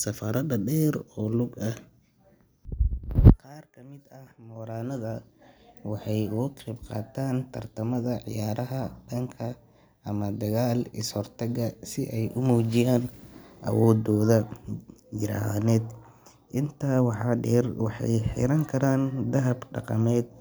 diyaar garow dagaal. Qaar ka mid ah moranada waxay uga qaybqaataan tartamada ciyaaraha dhaqanka ama dagaal-is-hortaagga si ay u muujiyaan awoodooda jir ahaaneed. Intaa waxaa dheer, waxay xiran karaan dahab dhaqameed,